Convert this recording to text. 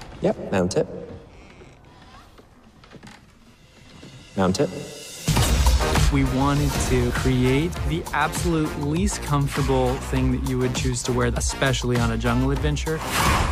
Yep, mount it. Mount it. We wanted to create the absolute least comfortable thing that you would choose to wear, especially on a jungle adventure.